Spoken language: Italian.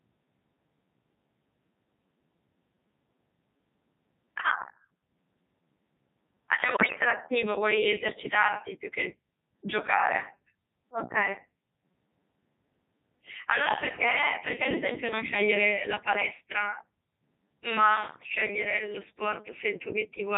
Ah, ah, cioè vuoi essere attivo, vuoi esercitarti più che giocare. Ok. Allora perché, perché ad esempio non scegliere la palestra, ma scegliere lo sport se il tuo obiettivo